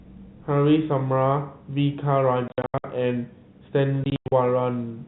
Haresh Sharma V K Rajah and Stanley Warren